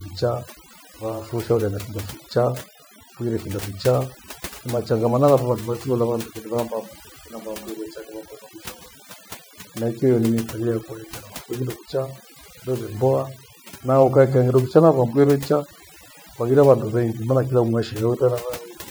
vichaa, tushauriane vindo fichaa, tuire findo fichaa, tunachangamana na vandu wathio na wandikidha wamuomba mungu tena vambwire vecha. Naikio nimeikalia kwaika na mambo eindokichaa, voire mboa na ukaikie findokichaa mambo ewecha kwaghire na vandu vengi, maana kila mndu waishigha wotenavayo